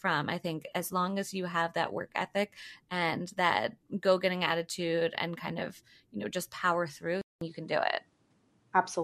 from, I think as long as you have that work ethic and that go getting attitude and kind of, you know, just power through, then you can do it.